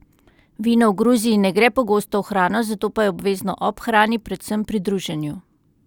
Vino v Gruziji ne gre pogosto v hrano, zato pa je obvezno ob hrani, predvsem pri druženju.